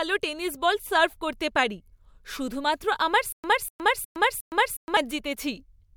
ভালো tennis ball serve করতে পারি। শুধুমাত্র আমার ম্যাচ জিতেছি।